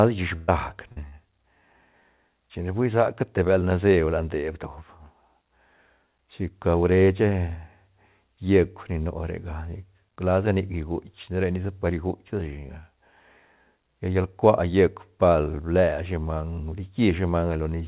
lasa llish blajne chine fui sa ca te bël nace huila ndeeb doob chic uresha yeuk ni nu rega lasa nic guitk shi na re ni par guitk a sa shi ra lla llal cua yeuc pal ble shi manga diqui shi manga lo nisiu